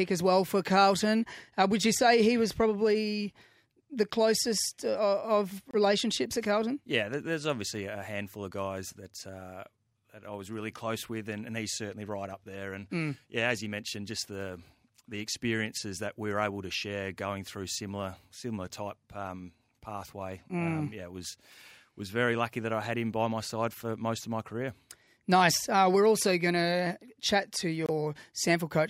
pick as well for Carlton. Uh, would you say he was probably the closest uh, of relationships at Carlton? Yeah, there's obviously a handful of guys that. Uh, that I was really close with, and, and, he's certainly right up there. And mm. yeah, as you mentioned, just the the experiences that we were able to share going through similar similar type um, pathway. Um, mm. Um, yeah, was was very lucky that I had him by my side for most of my career. Nice. Uh, we're also going to chat to your SANFL coach,